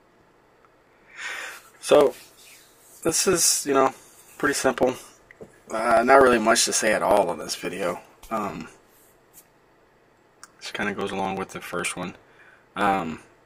So, this is, you know, pretty simple. Uh, not really much to say at all on this video. Um, this kind of goes along with the first one. Um,